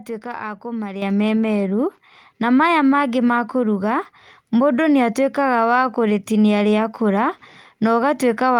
a kũmarĩa me meru, na maya mangĩ ma kũruga, mũndũ nĩ atuĩkaga wa kũrĩtinia rĩa kũra, na ũgatuĩka wa